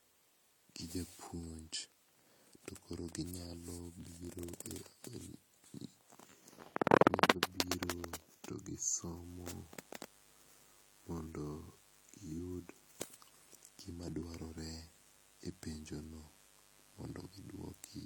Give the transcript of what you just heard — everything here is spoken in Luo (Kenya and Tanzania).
gi japuonj to koro ginyalo biro to gisomo mondo giyud gima dwarore e penjono mondo giduoki